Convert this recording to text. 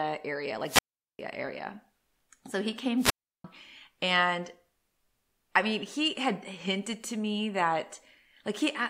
area, area. So he came and I mean, he had hinted to me that like he i